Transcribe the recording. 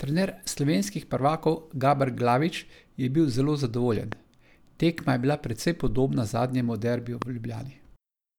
Trener slovenskih prvakov Gaber Glavič je bil zelo zadovoljen: "Tekma je bila precej podobna zadnjemu derbiju v Ljubljani.